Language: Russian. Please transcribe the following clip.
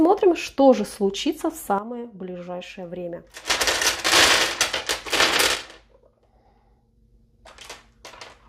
посмотрим, что же случится в самое ближайшее время.